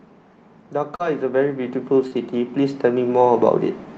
Dakar is a very beautiful city please tell me more about it